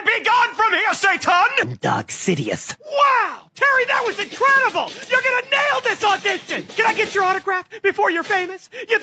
and be gone from here, Satan! Dog Sidious. Wow! Terry, that was incredible! You're gonna nail this audition! Can I get your autograph before you're famous? You